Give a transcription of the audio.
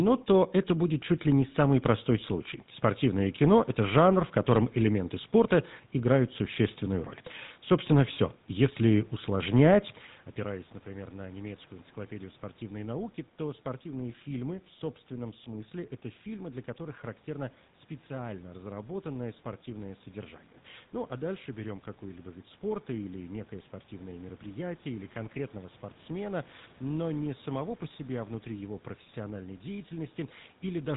то это будет чуть ли не самый простой случай. Спортивное кино – это жанр, в котором элементы спорта играют существенную роль. Собственно, все. Если усложнять, опираясь, например, на немецкую энциклопедию спортивной науки, то спортивные фильмы в собственном смысле – это фильмы, для которых характерно специально разработанное спортивное содержание. Ну, а дальше берем какой-либо вид спорта или некое спортивное мероприятие или конкретного спортсмена, но не самого по себе, а внутри его профессиональной деятельности, или даже